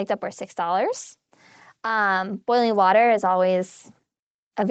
picked up were $6. Um, boiling water is always a